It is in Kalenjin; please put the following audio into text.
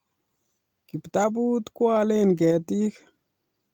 Kiptabut koale ketik